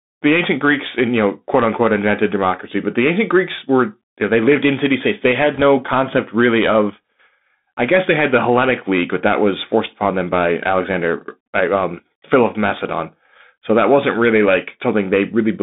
the ancient Greeks, in you know, quote unquote, invented democracy. But the ancient Greeks were, you know, they lived in city states. They had no concept really of. I guess they had the Hellenic League, but that was forced upon them by Alexander, by um, Philip Macedon. So that wasn't really like something they really